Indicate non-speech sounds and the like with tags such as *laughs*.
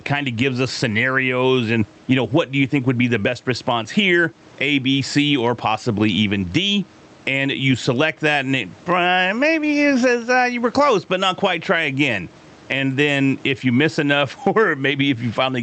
kind of gives us scenarios and, you know, what do you think would be the best response here? A, B, C, or possibly even D. And you select that, and it maybe it says uh, you were close, but not quite. Try again. And then if you miss enough, *laughs* or maybe if you finally